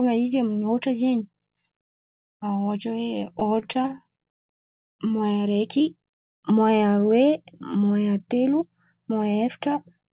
izy zen̈y ôhatra zen̈y ôhatra hoe ôhatra moin araiky, moin areo, moin telo, moin efatra, moin dimy,